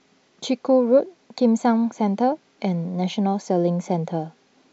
Chiku Road Kim San Centre and National Sailing Centre